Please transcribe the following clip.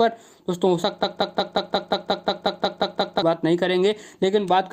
दोस्तों हो सकता बात नहीं करेंगे लेकिन बात